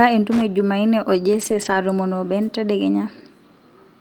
entumo jumaine o jesse saa tomon o obo tedekenya